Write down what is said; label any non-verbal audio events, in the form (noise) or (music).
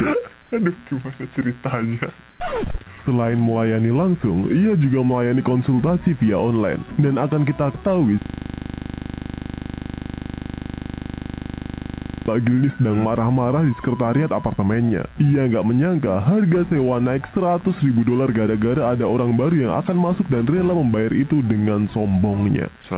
pedas. (laughs) Aduh, gimana ceritanya? Selain melayani langsung, ia juga melayani konsultasi via online dan akan kita ketahui Mbak Gilly sedang marah-marah di sekretariat apartemennya. Ia nggak menyangka harga sewa naik 100 ribu dolar gara-gara ada orang baru yang akan masuk dan rela membayar itu dengan sombongnya. 100